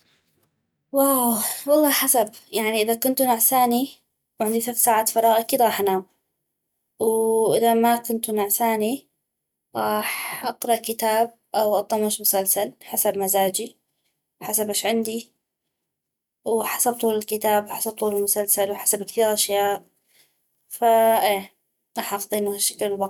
واو والله حسب يعني اذا كنتو نعساني وعندي ثث ساعات فراغ اكيد غاح أنام واذا ما كنتو نعساني غاح اقرا كاتب او اطمش مسلسل حسب مزاجي حسب اش عندي وحسب طول الكتاب وحسب طول المسلسل وحسب كثيغ أشياء ف اي غاح اقضينو هشكل الوقت